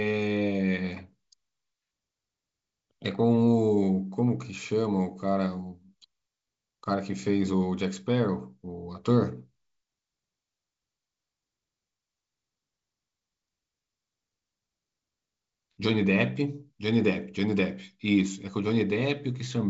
é, é com o, como que chama o cara, o cara que fez o Jack Sparrow, o ator? Johnny Depp, Johnny Depp, Johnny Depp. Isso, é com o Johnny Depp, o Christian